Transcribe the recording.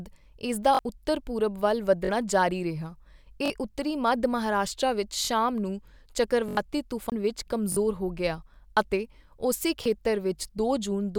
ਇਸਦਾ ਉੱਤਰ ਪੂਰਬ ਵੱਲ ਵਧਣਾ ਜਾਰੀ ਰਿਹਾ, ਇਹ ਉੱਤਰੀ ਮੱਧ ਮਹਾਰਾਸ਼ਟਰ ਵਿੱਚ ਸ਼ਾਮ ਨੂੰ ਚੱਕਰਵਾਤੀ ਤੂਫਾਨ ਵਿੱਚ ਕਮਜ਼ੋਰ ਹੋ ਗਿਆ ਅਤੇ ਉਸੀ ਖੇਤਰ ਵਿੱਚ ਦੋ ਜੂਨ,